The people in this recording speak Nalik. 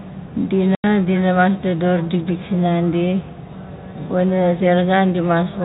di hanga dina mas dodor dikdik sinandi wana zera zan dimas